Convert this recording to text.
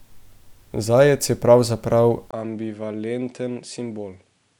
Zajec je pravzaprav ambivalenten simbol.